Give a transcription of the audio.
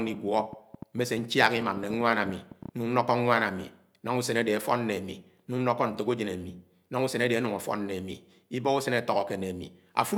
ñliguo mmese ncha imán ne ñwán ami náng nlọkọ nwán ami ñańga úsé ali afon né ami nung ñlọkọ nkokajon ami, nãnga usén adé anung afón ne ami ibáhá usen otikóké ne ami. Usúke